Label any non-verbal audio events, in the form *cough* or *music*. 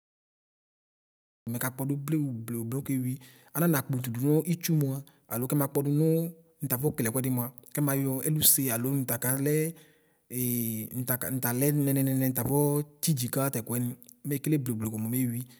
mɛka kpɔdʋ blewʋ blewʋ mɛ okewi ananakpʋtʋ dʋnʋ itsʋ mʋa alʋ kɛmakpɔ dʋnʋ natafɔ kele ɛkʋɛdi mʋa kɛmayɔ ɛlʋse alo nʋtaka lɛ *hesitation* nʋtalɛ nɛmɛ nɛ nʋ tafɔ tsitsika tɛkʋɛ nɩ metele blewʋ blewʋ komɛ omewi